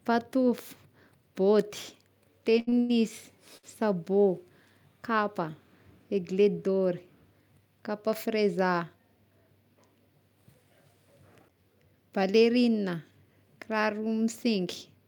patofo, bôty, tenisy, sabô, kapa, aigle dôry, kapa frezà, balerignà, kiraro misingy.